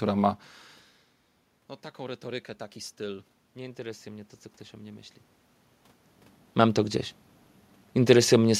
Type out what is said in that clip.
która ma no, taką retorykę, taki styl. Nie interesuje mnie to, co ktoś o mnie myśli. Mam to gdzieś. Interesują mnie